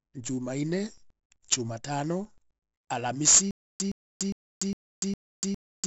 njumanne, njumatano, alamisi,